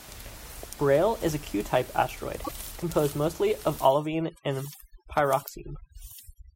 Braille is a Q-type asteroid, composed mostly of olivine and pyroxene.